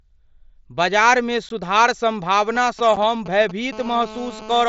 बजार मे सुधार सम्भावना स हम भयभीत महसूस क